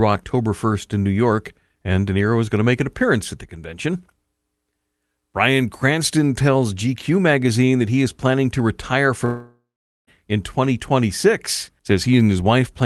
October 1st in New York. And De Niro is going to make an appearance at the convention. Bryan Cranston tells GQ magazine that he is planning to retire from in 2026. Says he and his wife